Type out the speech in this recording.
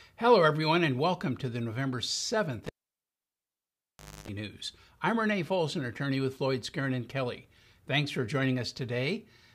Hello, everyone, and welcome to the November 7th News. I'm Renee Folsen, attorney with Floyd Skeren and Kelly. Thanks for joining us today.